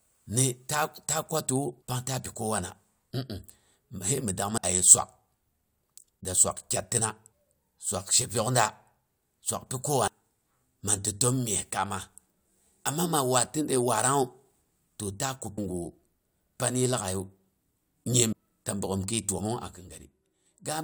ni ta ta kwa tiwu pang ta pi kowana mh mh, hai mi dangmida ayei suwak da suwak kyattina, suwak she piyok da, suwak pi kowana man ti tom mess kamat amma ma watti dai waddanghu to ta kub kiguh panyi laaghai. Nyim, ta bogghom khiyi tomong a khin gari, gabi